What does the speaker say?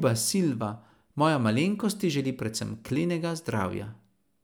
Silva, moja malenkost ti želi predvsem klenega zdravja.